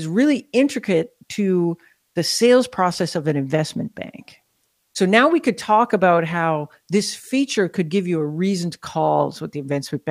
really intricate to the sales process of an investment bank. So now we could talk about how this feature could give you a reason to call, is what the investment